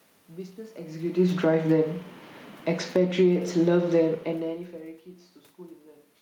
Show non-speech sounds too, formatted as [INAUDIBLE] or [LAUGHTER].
[NOISE] business executives drive them expatriates love them and nannies ferry kids to school in them [NOISE]